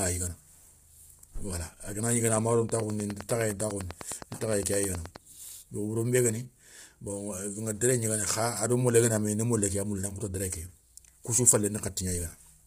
yigana. wala a ganagni i gana maro ntakhoundi i da takhayé ntakhoundi ni takhayé ké ya yigana, bon wouro nbé guéni ŋa déré gnigana kha, a do molen gana mé gni ni moulé gna moula na nkhoto déré ké kou sou falé ni khati gna yigana.